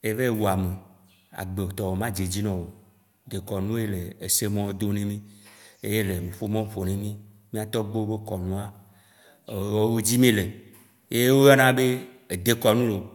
eva yi wu ame, agbe tɔwo madze edzi na wò o ɖe. Dekɔnu ye le ese mɔwo dom ne mì, ye le nuƒo mɔwo ƒom ne mì. Mìa tɔgbuiwo be kɔnua, woawo dzi mì le, woawo yɔna be edekɔnu loo.